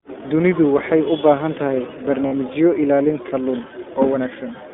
Dunidu waxay u baahan tahay barnaamijyo ilaalin kalluun oo wanaagsan.